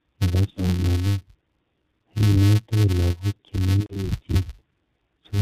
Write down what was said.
nebo somanet akineet okot lokok chemeng'echen